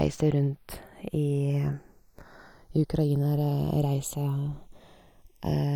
reiser rundt i i Ukraina eller reise